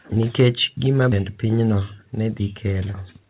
Nikech gima jatend pinyno ne dhi kelo.